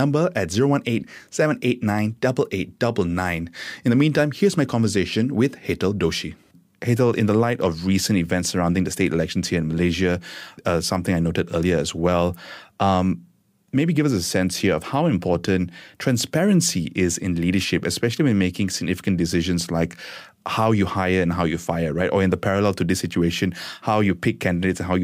number at 018 789 8899. In the meantime, here's my conversation with Hetal Doshi. Hetal, in the light of recent events surrounding the state elections here in Malaysia, uh, something I noted earlier as well, um, maybe give us a sense here of how important transparency is in leadership, especially when making significant decisions like how you hire and how you fire, right? Or in the parallel to this situation, how you pick candidates and how you